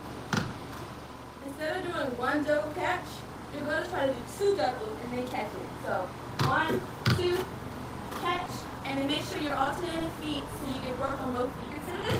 Instead of doing one double catch, you're going to try to do two doubles and then catch it. So one, two, catch, and then make sure you're alternating feet so you get work on both feet. Instead of just